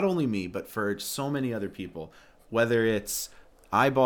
only me, but for so many other people, whether it's Eyeball